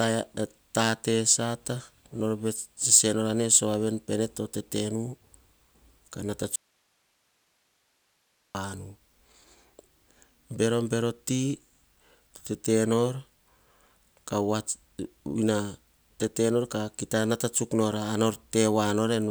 tate sata. Nor sese nor sovaven pene to tete nu ka kata tetevoanu berobero ti to tete nor. Ka kita nata tsun nor en